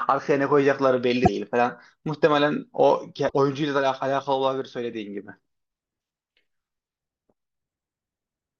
arkaya ne koyacakları belli değil falan. Muhtemelen o ke- oyuncuyla da alakalı olabilir söylediğin gibi.